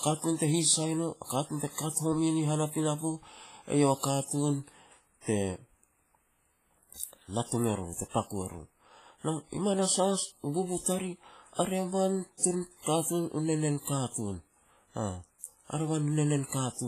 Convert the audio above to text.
katun te hisai no, a katun te kat home ni pinapo, eiau a katun te natung e ru ru, te pako e ru. I manas has, u bubu tariri a revan tur katun u nen nen katun, aah, a revan u nen nen katun.